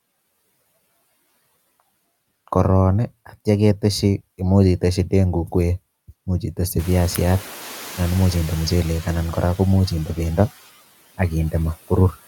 korongi imuch iteshi ndeguk wee imuch iteshi piasiat anan imuch inde muchelek anan Koraa imuch inde pendo ak inde korur.